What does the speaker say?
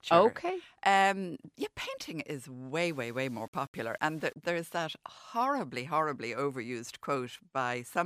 Okay. Um, yeah, painting is way, way, way more popular, and th- there's that horribly, horribly overused quote by some